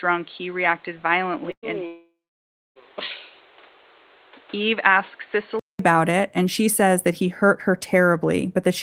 drunk, he reacted violently and Eve asks Cicely about it, and she says that he hurt her terribly, but that she